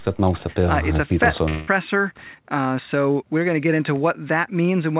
קצת מה הוא מספר, uh, it's a FET compressor, uh, so we're going to get into what that means and